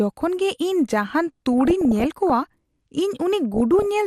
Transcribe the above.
ᱡᱚᱠᱷᱚᱱ ᱜᱮ ᱤᱧ ᱡᱟᱦᱟᱱ ᱛᱩᱲᱤᱧ ᱧᱮᱞ ᱠᱚᱣᱟ, ᱤᱧ ᱩᱱᱤ ᱜᱩᱰᱩ ᱧᱮᱞᱛᱮ